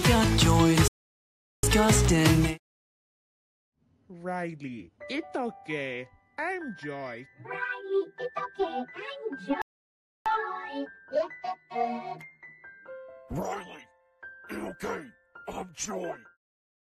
Riley, it's okay. I'm Joy. Riley, it's okay. I'm Joy. Riley, it's okay. I'm Joy.